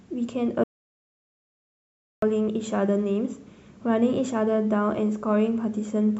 we can calling each other names running each other down and scoring partisan